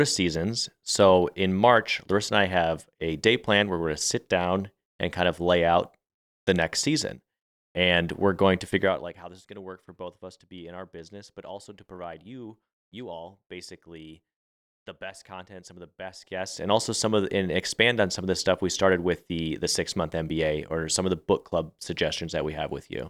to seasons. So in March, Larissa and I have a day plan where we're going to sit down and kind of lay out the next season. And we're going to figure out like how this is going to work for both of us to be in our business, but also to provide you, you all basically the best content, some of the best guests, and also some of the, and expand on some of the stuff we started with the the six month MBA or some of the book club suggestions that we have with you.